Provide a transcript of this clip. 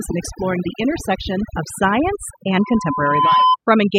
us in exploring the intersection of science and contemporary life. From